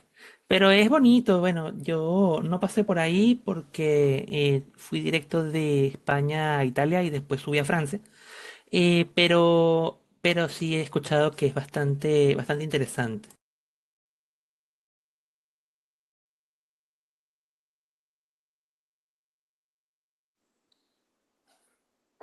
pero es bonito. Bueno, yo no pasé por ahí porque eh, fui directo de España a Italia y después subí a Francia. Eh, pero, pero sí he escuchado que es bastante, bastante interesante.